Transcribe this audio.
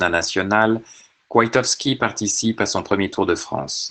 national, Kwiatkowski participe à son premier Tour de France.